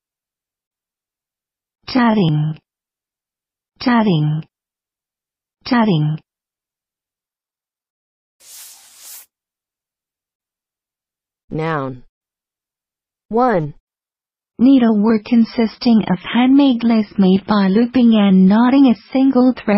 tatting, tatting, tatting. Noun. 1. Needlework consisting of handmade lace made by looping and knotting a single thread